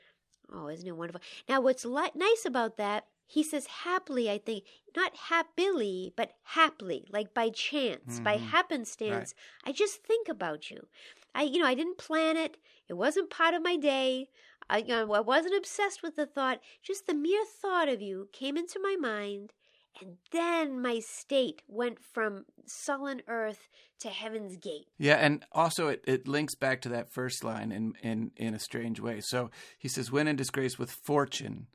Oh, isn't it wonderful? Now, what's li- nice about that, he says happily, I think, not happily, but happily like by chance, mm-hmm. by happenstance. Right. I just think about you. I, you know, I didn't plan it. It wasn't part of my day, I, you know, I wasn't obsessed with the thought, just the mere thought of you came into my mind. And then my state went from sullen earth to heaven's gate. Yeah, and also it, it links back to that first line in, in, in a strange way. So he says, when in disgrace with fortune.